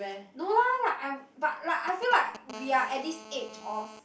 no lah like I'm but like I feel like we are at this age of